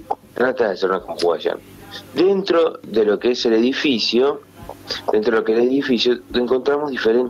Trata de hacer una conjugación. Dentro de lo que es el edificio, dentro de lo que es el edificio, encontramos diferente